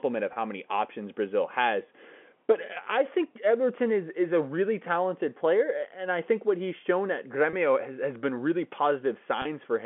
of how many options Brazil has. But uh, I think Everton is is a really talented player, and I think what he's shown at Gremio has, has been really positive signs for